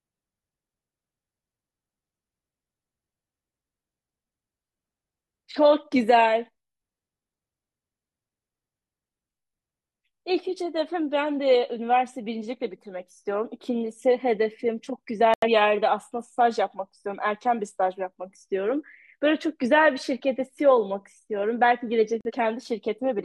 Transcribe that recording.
Çok güzel. İlk üç hedefim ben de üniversite birincilikle bitirmek istiyorum. İkincisi hedefim çok güzel bir yerde aslında staj yapmak istiyorum. Erken bir staj yapmak istiyorum. Böyle çok güzel bir şirkette CEO olmak istiyorum. Belki gelecekte kendi şirketimi bile